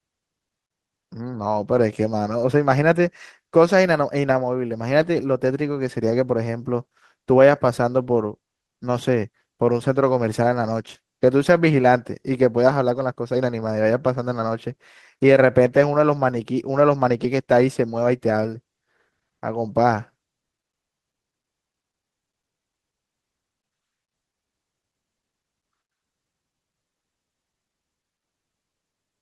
Mm, No, pero es que, mano, o sea, imagínate cosas inano- inamovibles, imagínate lo tétrico que sería que, por ejemplo, tú vayas pasando por, no sé, por un centro comercial en la noche, que tú seas vigilante y que puedas hablar con las cosas inanimadas y vayas pasando en la noche y de repente es uno de los maniquí, uno de los maniquí que está ahí se mueva y te hable, a